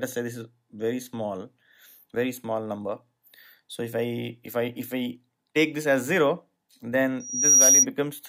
us say this is very small very small number so if i if i if i take this as 0 then this value becomes